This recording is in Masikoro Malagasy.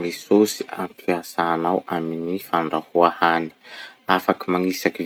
gny sôsy ampiasanao amy gny fandrahoa hany? Afaky magnisaky